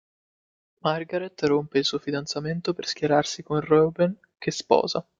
Margaret rompe il suo fidanzamento per schierarsi con Reuben che sposa.